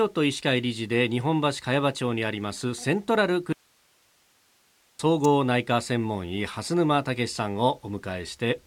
京都医師会理事で日本橋茅場町にありますセントラルク総合内科専門医蓮沼武さんをお迎えして